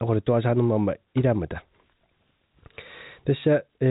агори туасаанермама иламата тасса э